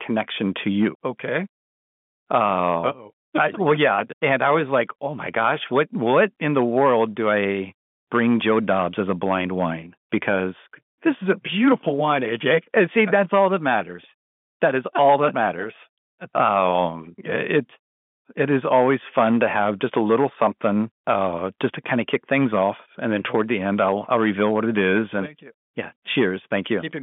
connection to you. Okay. Uh, oh I, well, yeah, and I was like, oh my gosh, what what in the world do I bring Joe Dobbes as a blind wine? Because this is a beautiful wine, AJ, and see, uh that's all that matters. That is all that matters. Um, it's it is always fun to have just a little something, uh, just to kind of kick things off, and then toward the end, I'll I'll reveal what it is. And thank you. Yeah, cheers, thank you. Keeping